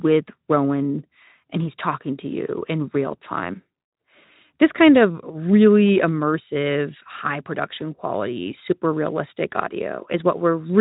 with Rowan and he's talking to you in real time. This kind of really immersive, high production quality, super realistic audio is what we're